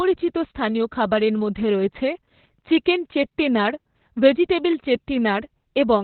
সুপরিচিত স্থানীয় খাবারের মধ্যে রয়েছে চিকেন চেট্টিনাড়, ভেজিটেবল চেট্টিনাড় এবং